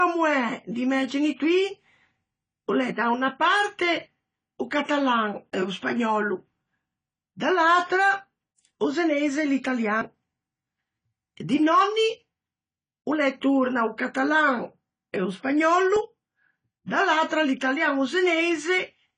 moæ di mæ genitoî o l'é, da unna parte o catalan, e o spagnòllo, da l'atra o zeneise e l'italian; di nònni o l'é torna o catalan e o spagnòllo, da l'atra l'italian o zeneise